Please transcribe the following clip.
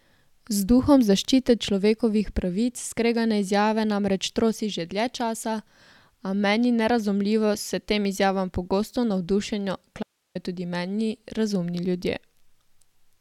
Z duhom zaščite človekovih pravic skregane izjave namreč trosi že dlje časa, a, meni nerazumljivo, se tem izjavam pogosto navdušeno tudi meni razumni ljudje.